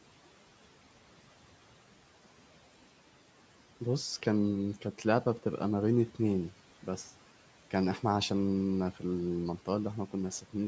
بص كان كانت لعبة بتبقى ما بين اتنين بس كان احنا عشان في المنطقة اللي احنا كنا ساكنين